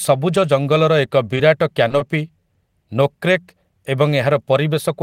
ସବୁଜ ଜଙ୍ଗଲର ଏକ ବିରାଟ କ୍ୟାନୋପି ନୋକ୍ରେକ୍ ଏବଂ ଏହାର ପରିବେଶକୁ